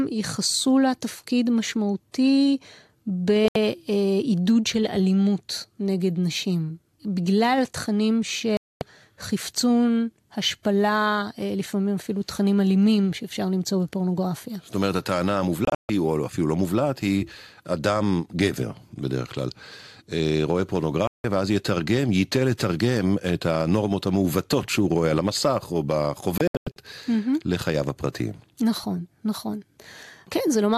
ייחסו לה תפקיד משמעותי בעידוד של אלימות נגד נשים. בגלל התכנים של חפצון, השפלה, אה, לפעמים אפילו תכנים אלימים שאפשר למצוא בפורנוגרפיה. זאת אומרת, הטענה המובלעת היא, או לא, אפילו לא מובלעת, היא אדם, גבר בדרך כלל, אה, רואה פורנוגרפיה ואז יתרגם, ייתה לתרגם את הנורמות המעוותות שהוא רואה על המסך או בחוברת mm-hmm. לחייו הפרטיים. נכון, נכון. כן, זה לומר,